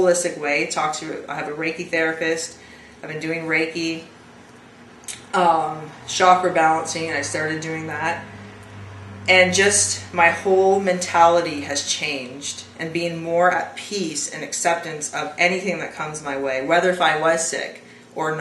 holistic way, talked to, I have a Reiki therapist, I've been doing Reiki, um, chakra balancing, I started doing that and just my whole mentality has changed and being more at peace and acceptance of anything that comes my way whether if i was sick or